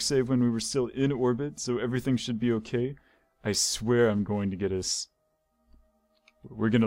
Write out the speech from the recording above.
save when we were still in orbit, so everything should be okay. I swear I'm going to get us. We're gonna